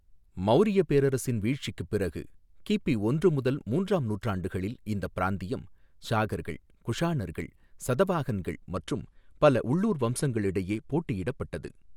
மௌரியப் பேரரசின் வீழ்ச்சிக்குப் பிறகு, கிபி ஒன்று முதல் மூன்றாம் நூற்றாண்டுகளில் இந்த பிராந்தியம் சாகர்கள், குஷாணர்கள், சதவாஹன்கள் மற்றும் பல உள்ளூர் வம்சங்களிடையே போட்டியிடப்பட்டது .